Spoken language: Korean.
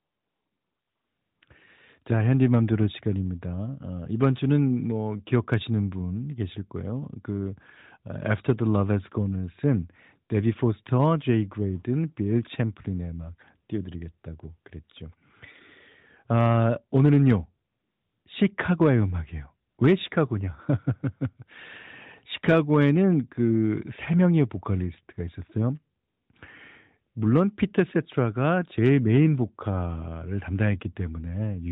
자, 현디맘대로 시간입니다. 어, 이번 주는 뭐 기억하시는 분 계실 거예요. 그 어, After the Love Has Gone을 쓴 데비 포스터, 제이 그레이든, 빌 챔플린의 음악 띄워드리겠다고 그랬죠. 아, 오늘은요. 시카고의 음악이에요. 왜 시카고냐? 시카고에는 그 세 명의 보컬리스트가 있었어요. 물론 피터 세트라가 제일 메인 보컬을 담당했기 때문에